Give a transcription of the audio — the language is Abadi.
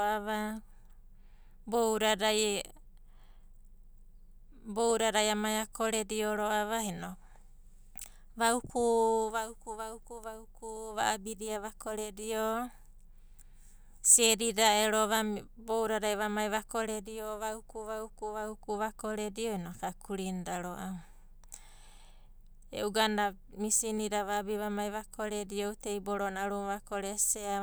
ro'ava, boudadai amai akoredio ro'ava inoku, vauku, vauku, vauku va'abidia vakoredio, siedida ero boudadai vamai vakoredio, vauku, vauku va koredio inoku akurinida ro'ava. E'u misinida va'abi vamai va koredio, teiborona arunanai vakore, seana